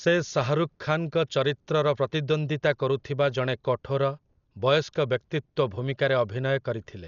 ସେ ଶାହାରୁଖ୍ ଖାନ୍‌ଙ୍କ ଚରିତ୍ରର ପ୍ରତିଦ୍ୱନ୍ଦ୍ୱିତା କରୁଥିବା ଜଣେ କଠୋର, ବୟସ୍କ ବ୍ୟକ୍ତିତ୍ୱ ଭୂମିକାରେ ଅଭିନୟ କରିଥିଲେ ।